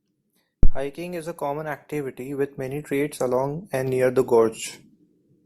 Hiking is a common activity with many trails along and near the gorge.